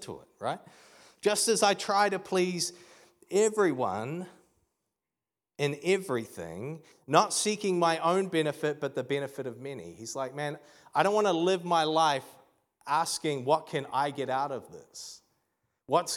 it, right? Just as I try to please everyone in everything, not seeking my own benefit, but the benefit of many. He's like, man, I don't want to live my life asking, what can I get out of this? What's